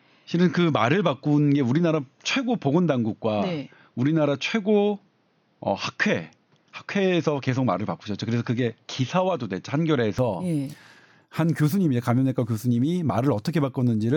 실은 그 말을 바꾼 게 우리나라 최고 보건당국과 네. 우리나라 최고 어, 학회 학회에서 계속 말을 바꾸셨죠. 그래서 그게 기사화도 됐죠 한겨레에서. 예. 한 교수님이 감염내과 교수님이 말을 어떻게 바꿨는지를